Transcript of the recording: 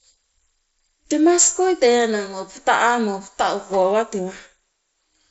temaskoi tee enang o puta amo putauko awatewa,